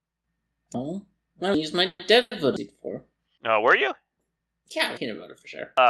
Oh, I was to use my dead vote seat four. Uh, were you? Yeah, I was thinking about it for sure.